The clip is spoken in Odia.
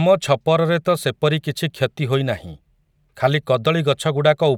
ଆମ ଛପରରେ ତ ସେପରି କିଛି କ୍ଷତି ହୋଇନାହିଁ, ଖାଲି କଦଳୀ ଗଛଗୁଡ଼ାକ